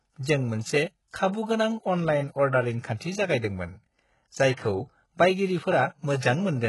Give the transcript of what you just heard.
जों मोनसे खाबुगोनां अनलाइन अर्डारिं खान्थि जागायदोंमोन, जायखौ बायगिरिफोरा मोजां मोन्दों।